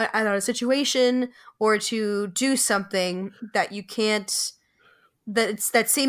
uh, out of a situation or to do something that you can't that's that seems